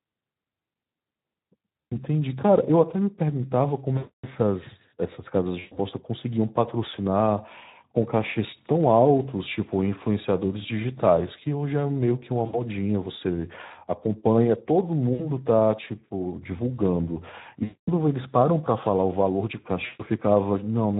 Entendi. Cara, eu até me perguntava como essas, essas casas de aposta conseguiam patrocinar com cachês tão altos, tipo influenciadores digitais, que hoje é meio que uma modinha, você acompanha, todo mundo tá, tipo, divulgando. E quando eles param para falar o valor de cachê, ficava, não,